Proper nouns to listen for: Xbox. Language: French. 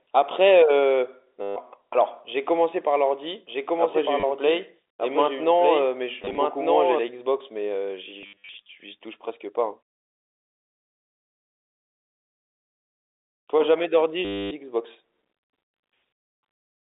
Après, euh, non, alors, j'ai commencé par l'ordi, après j'ai eu une Play, et maintenant, euh, mais je joue beaucoup moins, j'ai la Xbox, mais euh, j'y j'y- j'y touche presque pas. hein. Toi, jamais d'ordi, d'Xbox.